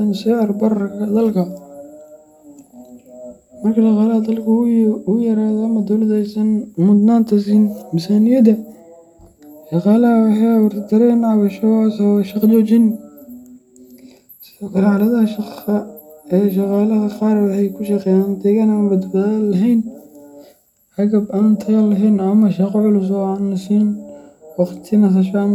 sicir bararka dalka. Marka dhaqaalaha dalka uu yaraado ama dowladda aysan mudnaanta siin miisaaniyadda shaqaalaha, waxay abuurtaa dareen cabasho oo sababa shaqo joojin. Sidoo kale, xaaladaha shaqo ee liita iyo daryeel la’aanta badbaadada shaqaalaha ayaa ah sabab kale oo keenta dibadbaxyo. Shaqaalaha qaar waxay ku shaqeeyaan deegaan aan badbaado lahayn, agab aan tayo lahayn, ama shaqo culus oo aan la siin waqti nasasho ama